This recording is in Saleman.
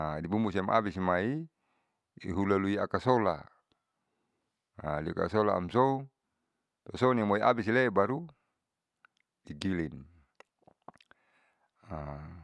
nibumbu siam abisi mai hihulalui akasola lihakasola amso soni amoi abisile baru kikilin